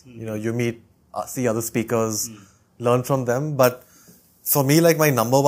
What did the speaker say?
Mm. You know, you meet, uh, see other speakers, mm. learn from them. But for me, like my number